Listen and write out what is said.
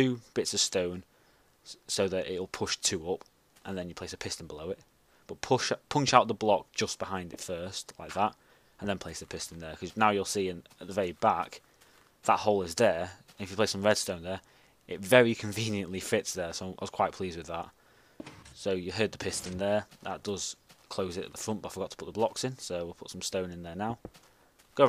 bits of stone so that it'll push two up and then you place a piston below it. But push punch out the block just behind it first, like that, and then place the piston there because now you'll see in, at the very back that hole is there. If you place some redstone there, it very conveniently fits there, so I was quite pleased with that. So you heard the piston there. That does close it at the front, but I forgot to put the blocks in, so we'll put some stone in there now. Go